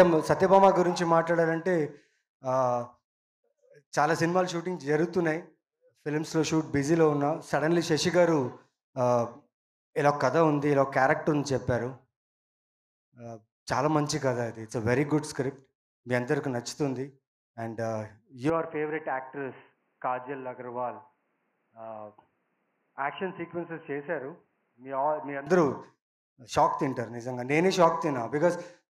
సత్యభామ గురించి మాట్లాడాలంటే చాలా సినిమాలు షూటింగ్ జరుగుతున్నాయి ఫిలిమ్స్లో షూట్ బిజీలో ఉన్నా సడన్లీ శశి గారు ఇలా కథ ఉంది ఇలా క్యారెక్టర్ ఉంది చెప్పారు చాలా మంచి కథ అది it's a very good script మీ అందరికి నచ్చుతుంది and your favourite actress Kajal Aggarwal action sequences చేశారు మీ మీ అందరూ షాక్ తింటారు నిజంగా నేనే షాక్ తిన్నా బికాస్